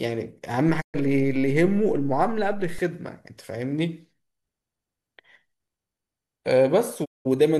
يعني اهم حاجه اللي, اللي يهمه المعامله قبل الخدمه انت فاهمني آه بس ودايما